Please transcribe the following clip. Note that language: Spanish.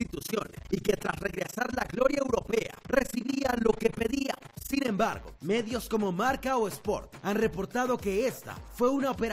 institución y que tras regresar la gloria europea recibía lo que pedía. Sin embargo, medios como Marca o Sport han reportado que esta fue una